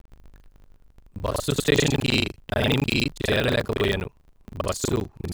bus స్టేషన్కి టైంకి చేరలేక పోయాను, బస్సు మిస్